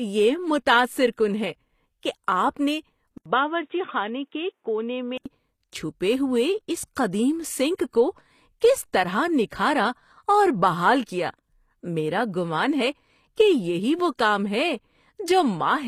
یہ متاثر کن ہے کہ آپ نے باورچی خانے کے کونے میں چھپے ہوئے اس قدیم سنک کو کس طرح نکھارا اور بحال کیا۔ میرا گمان ہے کہ یہی وہ کام ہے جو ماہر